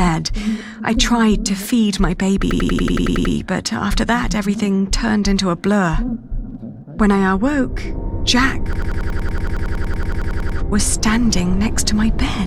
bed. I tried to feed my baby, but after that, everything turned into a blur. When I awoke, Jack was standing next to my bed.